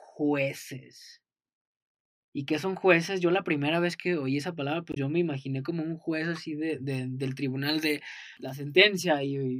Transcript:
jueces. ¿Y qué son jueces? Yo la primera vez que oí esa palabra, pues yo me imaginé como un juez así de, del tribunal de la sentencia y,